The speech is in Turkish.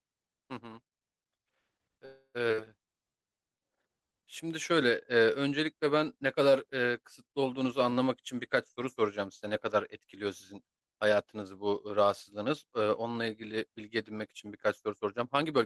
Hı hı. Ee, şimdi şöyle. e, öncelikle ben ne kadar e, kısıtlı olduğunuzu anlamak için birkaç soru soracağım size. Ne kadar etkiliyor sizin hayatınızı bu rahatsızlığınız? Ee, onunla ilgili bilgi edinmek için birkaç soru soracağım. Hangi